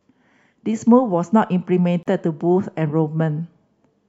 this move was not implemented to boost enrolment